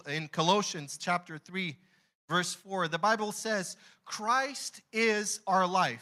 in Colossians chapter 3, verse 4. The Bible says, Christ is our life.